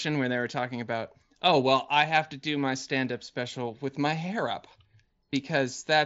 where they were talking about, oh well, I have to do my stand-up special with my hair up because